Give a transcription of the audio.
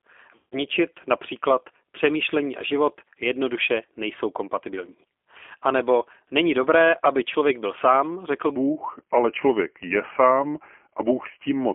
zničit například přemýšlení a život jednoduše nejsou kompatibilní. A nebo není dobré, aby člověk byl sám, řekl Bůh, ale člověk je sám a Bůh s tím moc